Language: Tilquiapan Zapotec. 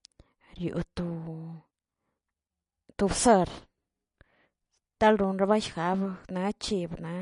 rio to- to brsar taylonlo bayjaa naꞌ chib'na